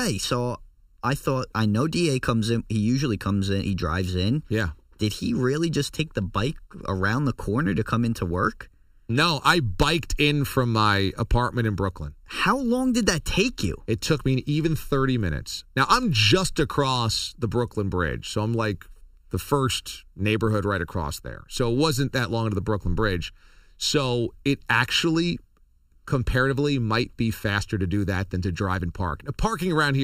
So I thought I know Da comes in. He usually comes in. He drives in. Yeah. Did he really just take the bike around the corner to come into work? No, I biked in from my apartment in Brooklyn. How long did that take you? It took me even 30 minutes. Now, I'm just across the Brooklyn Bridge. So I'm like the first neighborhood right across there. So it wasn't that long to the Brooklyn Bridge. So it actually comparatively might be faster to do that than to drive and park. Now, parking around here